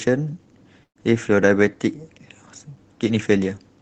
if you are diabetic kidney failure